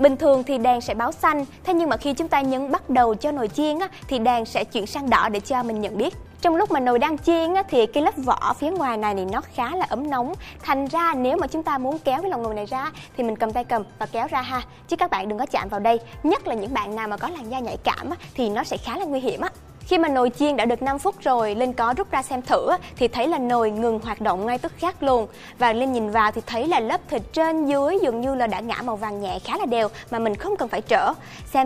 Bình thường thì đèn sẽ báo xanh, thế nhưng mà khi chúng ta nhấn bắt đầu cho nồi chiên á, thì đèn sẽ chuyển sang đỏ để cho mình nhận biết. Trong lúc mà nồi đang chiên á, thì cái lớp vỏ phía ngoài này thì nó khá là ấm nóng. Thành ra nếu mà chúng ta muốn kéo cái lồng nồi này ra thì mình cầm tay cầm và kéo ra ha. Chứ các bạn đừng có chạm vào đây, nhất là những bạn nào mà có làn da nhạy cảm á, thì nó sẽ khá là nguy hiểm á. Khi mà nồi chiên đã được 5 phút rồi, Linh có rút ra xem thử thì thấy là nồi ngừng hoạt động ngay tức khắc luôn. Và Linh nhìn vào thì thấy là lớp thịt trên dưới dường như là đã ngã màu vàng nhẹ khá là đều mà mình không cần phải trở. Xem